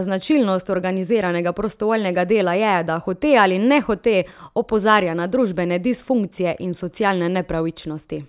značilnost organiziranega prostovoljnega dela je, da hote ali nehote opozarja na družbene disfunkcije in socialne nepravičnosti.